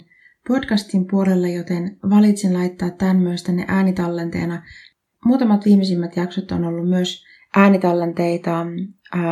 podcastin puolelle, joten valitsin laittaa tämän myös tänne äänitallenteena. Muutamat viimeisimmät jaksot on ollut myös äänitallenteita